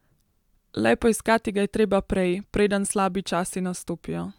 Le poiskati ga je treba prej, preden slabi časi nastopijo.